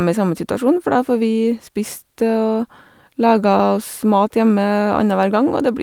dem er i samme situasjon for da får vi spist og laget oss mat hjemme annenhver gang, og det